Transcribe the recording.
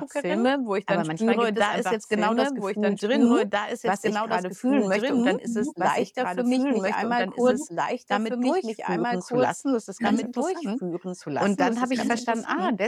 Filmguckerin, aber manchmal gibt es einfach Filme, wo ich dann spüre, da ist jetzt genau das Gefühl drin, was ich gerade fühlen möchte. Und dann ist mhm. es leichter für mich, mich einmal kurz damit durchführen zu lassen. Das ist ganz mhm. interessant.